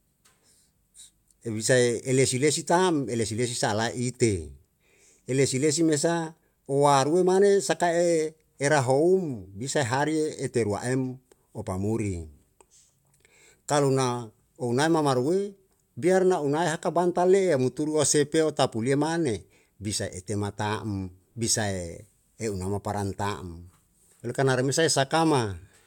ehu isae elesi lesi ta'm elesi lesi sa'alae ite elesi lesi mesa oarue mane sakae erahoum bisa harie eteruaem opamuri kalu na onae ma maruei biar na unae haka bantal le'e yau muturu osepeo tau pulie mane bisa ete ma ta'm bisae e olama paran ta'm oleh karna remisae sakama